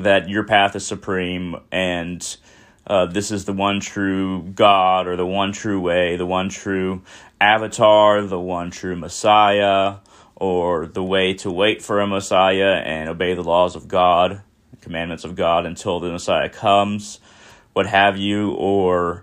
that your path is supreme and uh, this is the one true God or the one true way, the one true avatar, the one true Messiah, or the way to wait for a Messiah and obey the laws of God, commandments of God until the Messiah comes, what have you, or